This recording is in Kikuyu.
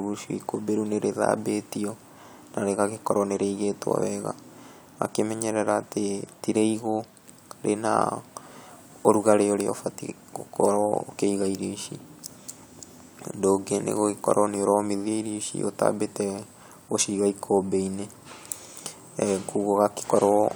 ũcio ikũmbi -inĩ rĩu nĩ rĩthambĩtio nĩ rĩgagĩkorwo nĩrĩigĩtwo wega. Ũgakĩmenyerera atĩ tirĩigũ rĩnae ũrugarĩ ũrĩa ũbatiĩ gũkĩiga irio ici. ũndũ ũngĩ nĩgũgĩkora nĩ ũromithia irio icio ũtambĩte gũciga ikũmbi -inĩ. Koguo ũgagĩkorwo